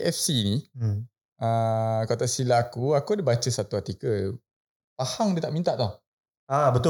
AFC ni, hmm. uh, ah, kau tak silap aku, aku ada baca satu artikel. Pahang dia tak minta tau. Ah